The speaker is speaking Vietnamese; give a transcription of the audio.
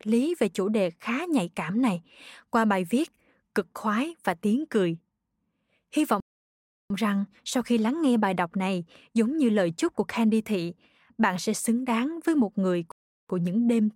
lý về chủ đề khá nhạy cảm này qua bài viết cực khoái và tiếng cười hy vọng rằng sau khi lắng nghe bài đọc này giống như lời chúc của candy thị bạn sẽ xứng đáng với một người của những đêm